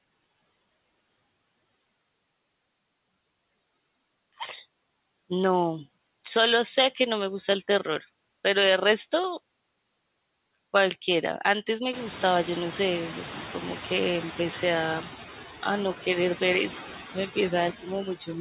No, solo sé que no me gusta el terror, pero de resto, cualquiera. Antes me gustaba, yo no sé, como que empecé a a no querer ver eso. Me empieza a dar como mucho